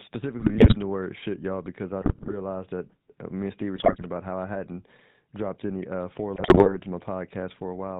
specifically using the word shit, y'all, because I realized that uh, me and Steve were talking about how I hadn't dropped any uh, four letter words in my podcast for a while,